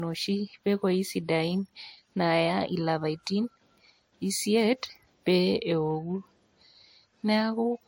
nooshi pekoi siddain naayai ilapaitin isiet pee eoku , neaku